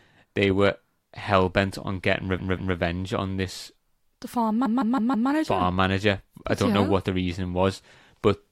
they were hell bent on getting revenge on this. The farm manager. Farm manager. I don't yeah. know what the reason was, but